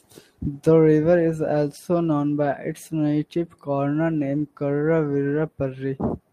The river is also known by its native Kaurna name "Karra wirra-parri".